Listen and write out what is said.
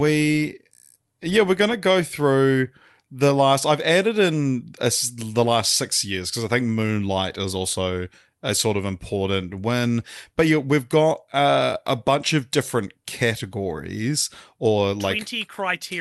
we, yeah, we're going to go through the last. I've added in a, the last six years because I think Moonlight is also a sort of important win. But yeah, we've got uh, a bunch of different categories or like twenty criteria.